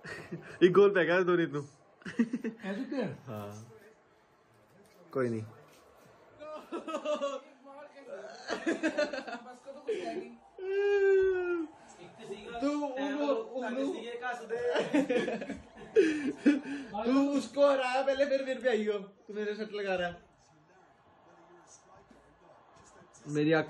एक गोल फेंका गया धोनी तू तो हाँ कोई नहीं तू उसको हराया पहले फिर फिर भी आई हो तू मेरे शर्ट लगा रहा है मेरी आकर